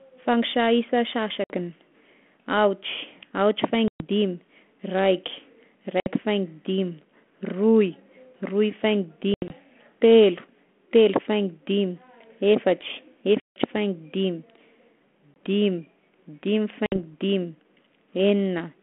Fangisà isa an-sasakiny: aotra, aotra faingo dimy, raiky, raika faingo dimy, roy, roy faingo dimy, telo, telo faingo dimy, efatry, efatry faingo dimy, dimy, dimy faingo dimy, egnina,